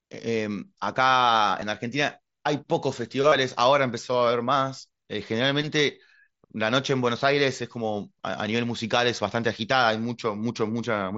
eh, acá en Argentina hay pocos festivales, ahora empezó a haber más. Eh, generalmente la noche en Buenos Aires es como a, a nivel musical es bastante agitada, hay mucho, mucho, mucha,